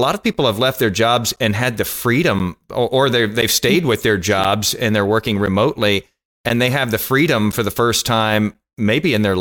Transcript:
lot of people have left their jobs and had the freedom or, or they've stayed mm-hmm. with their jobs and they're working remotely and they have the freedom for the first time maybe in their